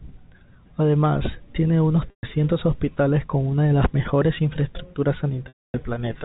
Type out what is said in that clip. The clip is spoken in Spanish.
Además, tiene unos trescientos hospitales con una de las mejores infraestructuras sanitarias del planeta.